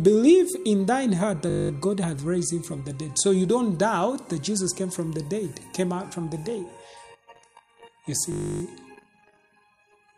believe in thine heart that God hath raised him from the dead. So you don't doubt that Jesus came from the dead, came out from the dead. You see?